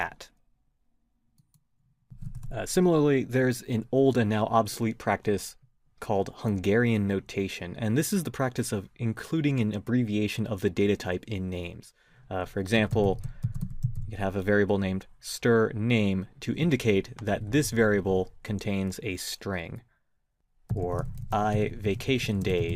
cat. Uh, similarly, there's an old and now obsolete practice called Hungarian notation, and this is the practice of including an abbreviation of the data type in names. Uh, for example, you could have a variable named stir name to indicate that this variable contains a string, or i vacation days,